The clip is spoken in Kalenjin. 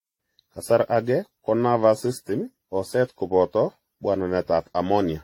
Kasar age ko nervous system oset kopoto pwanunetap ammonia.